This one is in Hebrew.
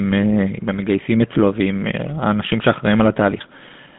עם, אה, עם המגייסים אצלו ועם אה, האנשים שאחראים על התהליך,